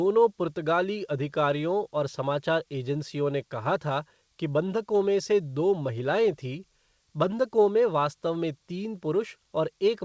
दोनों पुर्तगाली अधिकारियों और समाचार एजेंसियों ने कहा था कि बंधकों में से दो महिलाएँ थीं, बंधकों में वास्तव में तीन पुरुष और एक